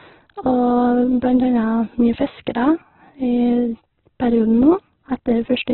Og blant anna mye fiskere i perioden nå etter første